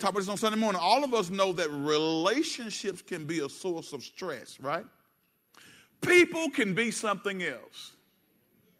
talk about this on Sunday morning, all of us know that relationships can be a source of stress, right? People can be something else.